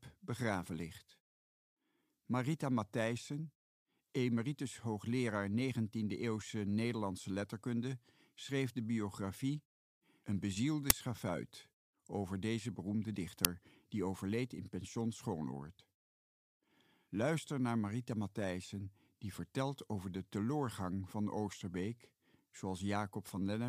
begraven ligt. Marita Matthijssen, emeritus hoogleraar 19e eeuwse Nederlandse letterkunde, schreef de biografie Een bezielde schafuit over deze beroemde dichter die overleed in pension Schoonoord. Luister naar Marita Matthijssen die vertelt over de teloorgang van Oosterbeek, zoals Jacob van Lennep